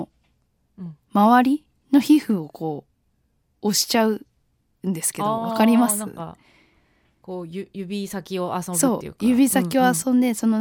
周りの皮膚をこう押しちゃうんですけど、うん、分かりますこう指先を遊ぶっていうか指先を遊んで、うんうん、その